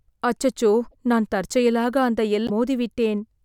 அச்சச்சோ, நான் தற்செயலாக அந்த மோதிவிட்டேன்.